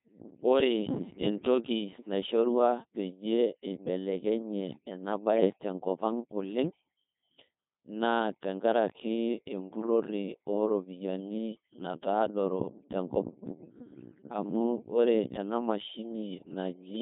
Ore entoki naishorua peyie eibelekenye ena baye tenkop ang' oleng', naa tenkaraki empurore oorepiani nataadoro tenkop. Amu ore ena mashini naji